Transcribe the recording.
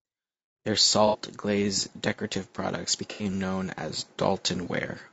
Their salt glaze decorative products became known as 'Doulton Ware'.